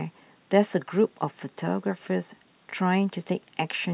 there's a group of photographers trying to take action